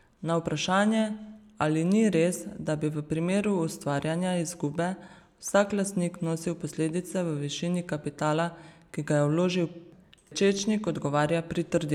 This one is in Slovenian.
Na vprašanje, ali ni res, da bi v primeru ustvarjanja izgube vsak lastnik nosil posledice v višini kapitala, ki ga je vložil, Pečečnik odgovarja pritrdilno.